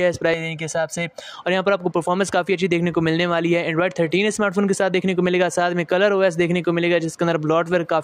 है इस price range के हिसाब से और यहाँ पर आपको परफॉर्मेंस काफ़ी अच्छी देखने को मिलने वाली है एंड्रॉइड थर्टीन स्मार्टफोन के साथ देखने को मिलेगा साथ में कलर ओ देखने को मिलेगा मिलेगा जिसके अंदर ब्लॉटवेयर काफ़ी